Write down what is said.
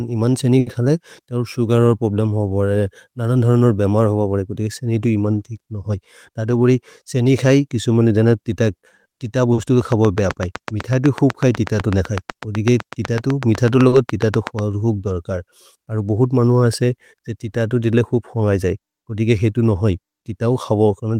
इमन् सेनि खले। तरो सुगर् और् प्रोब्लेम् होबरे नरन् धरन् और् बेमार् होबरे। कोतिके सेनि तु इमन् नहै थदो बोरे सेनि खै किसुमने तित बुस्तु खब बेह पै मिथतु हुक् खै तित तु नहै। कोतिके तित तु मिथतु लोगत् तित तु खब हुक् धर्कर् अरो बहुत् मनु असे तित तु दिद्ले हुक् खवै जै। कोतिके हेतु नहै तितौ खब लगने